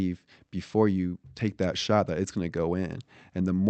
before you take that shot that it's going to go in. And the